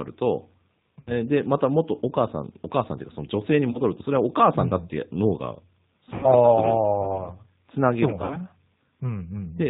ると、うん、でまた元お母さんお母さんというかその女性に戻るとそれはお母さんだって脳が錯覚する、うん、つなげるから。うんうんうん、で